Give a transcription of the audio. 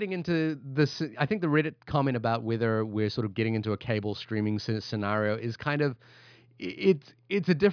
into this. I think the Reddit comment about whether we're sort of getting into a cable streaming scenario is kind of it's it's a different